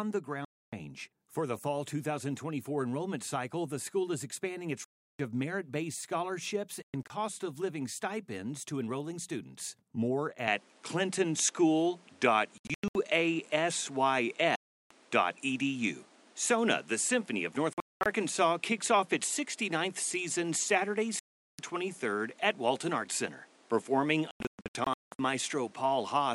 the ground change. For the fall 2024 enrollment cycle, the school is expanding its of merit based scholarships and cost of living stipends to enrolling students. More at clintonschool.uasys.edu. Sona, the Symphony of Northwest Arkansas, kicks off its 69th season Saturday, 23rd at Walton Arts Center. Performing under the baton of maestro Paul Haas,